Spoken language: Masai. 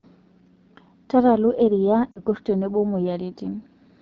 Tatalu eriaa, ilkurt tenebo moyiaritin.